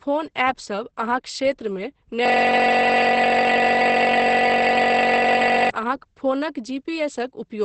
phone ऐपसभ अहाँक क्षेत्रमे अहाँक फोनक जीपीएसक उपयोग